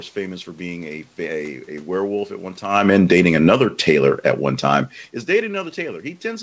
famous for being a, a, a werewolf at one time and dating another Taylor at one time, is dating another Taylor. He tends